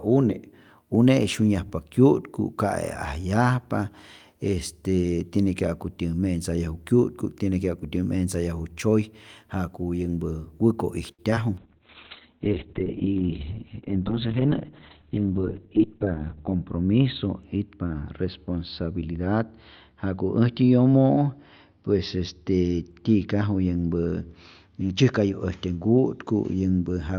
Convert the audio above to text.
une', une' syunyajpa kyu'tku, ka'e'ajyajpa, este tiene que ja'kutyät me'ntzayaju kyu'tku, tiene que ja'kutyät me'tzayaju tzyoy, ja'ku yänhpä wäko ijtyaju, este y entonce jenä yänhpä itpa compromiso, itpa responsabilidad ja'ku äjtyä yomo' pues este tyi'kaju yänhpä tzyäjkayu äjtyä nku'tku, yänhpä